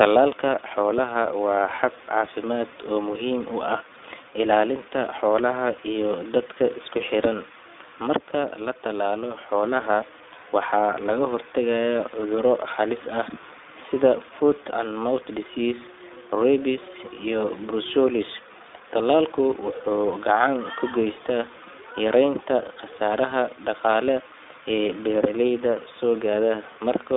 Talalka xolaha waa xad cafimad oo muhim uah ilalinta xolaha iyo dadka iskuxiran marka latalalo xolaha waxa laga hor tagaya cuduro xalis ah sidhaa Food and mouth disease rabies iyo Brucellosis talalku wuxu gacan kugeysta yarenta qasaraha daqale Ee beeralayda so gara marku